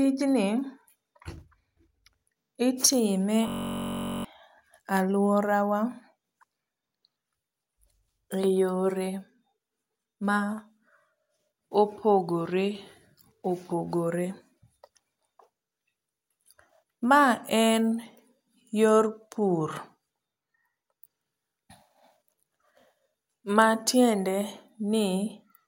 Tijni itime alworawa e yore maopogore opogore. maen yor pur matiende ni